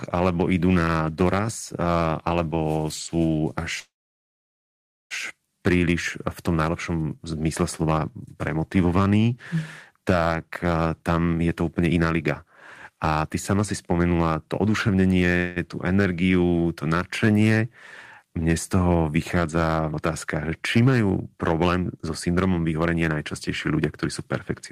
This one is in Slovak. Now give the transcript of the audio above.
alebo idú na doraz, alebo sú až príliš v tom najlepšom zmysle slova premotivovaní, mm. tak tam je to úplne iná liga. A ty sama si spomenula to oduševnenie, tú energiu, to nadšenie. Mne z toho vychádza otázka, či majú problém so syndromom vyhorenia najčastejší ľudia, ktorí sú perfekcionisti.